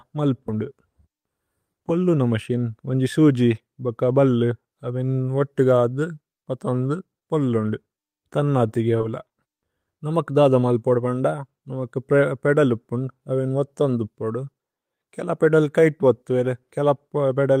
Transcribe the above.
മല്പുന്ദു। പോല്ലുന മസിന് വന്ജി സുജി ബക ബല്ലു। അവേന് വോത്തു ഗാദു വഥു। വന്ദു പോല്ലുന്ദു തന്ന തിഗേ അവ്ല നമക്। ദാദ മല്പോദു കന്ദ നമക് പേദലു। പുന്ദു അവേന് വോഥു വന്ദു പോദു കേല। പേദലു കൈതു വോഥു വേരേ കേല പേദലു।